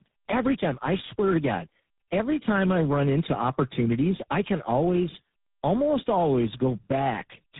Every time, I swear to God, every time I run into opportunities, I can always, almost always, go back